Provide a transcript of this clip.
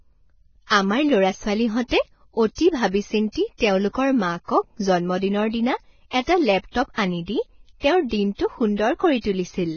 আমাৰ ল'ৰা ছোৱালীহঁতে অতি ভাবি চিন্তি তেওঁলোকৰ মাকক জন্মদিনৰ দিনা এটা লেপটপ আনি দি তেওঁৰ দিনটো সুন্দৰ কৰি তুলিছিল